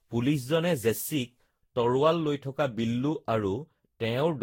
পুলিচজনে জেচ্ছিক তৰোৱাল লৈ থকা বিল্লু আৰু তেওঁৰ